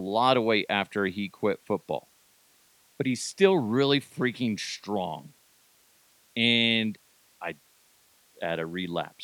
lot of weight after he quit football, but he's still really freaking strong, and I had a relapse.